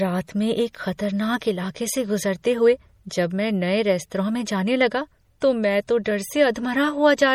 रात में एक ख़तरनाक इलाके से गुज़रते हुए जब मैं नए रेस्तरां में जाने लगा तो मैं तो डर से अधमरा हुआ जा